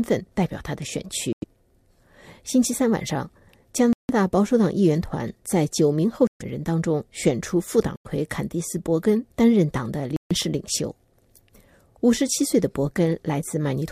份代表他的选区。星期三晚上。加拿大保守党议员团在九名候选人当中选出副党魁坎迪斯·伯根担任党的临时领袖。五十七岁的伯根来自曼尼